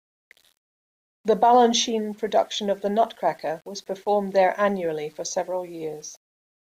The Balanchine production of "The Nutcracker" was performed there annually for several years.